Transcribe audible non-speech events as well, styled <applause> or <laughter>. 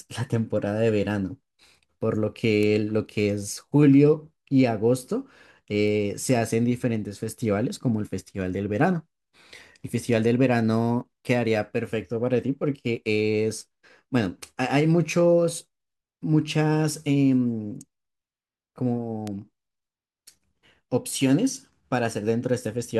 <laughs> la temporada de verano, por lo que lo que es julio y agosto eh, se hacen diferentes festivales, como el Festival del Verano. El Festival del Verano quedaría perfecto para ti porque es, bueno, ha- hay muchos, muchas, em, como opciones para hacer dentro de este festival.